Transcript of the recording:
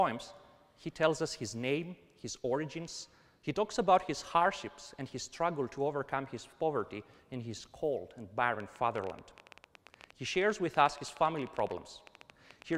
poems, he tells us his name, his origins, he talks about his hardships and his struggle to overcome his poverty in his cold and barren fatherland. He shares with us his family problems. He